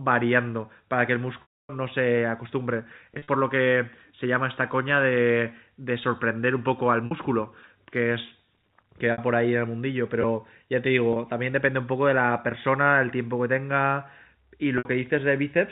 variando para que el músculo no se acostumbre. Es por lo que se llama esta coña de, de sorprender un poco al músculo, que es que va por ahí en el mundillo, pero ya te digo, también depende un poco de la persona, el tiempo que tenga y lo que dices de bíceps,